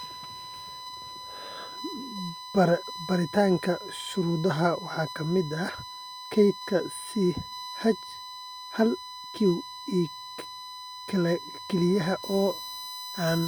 Baaritaanka shuruudaha waxaa ka mid ah kaydka C hal q ee kelyaha oo aan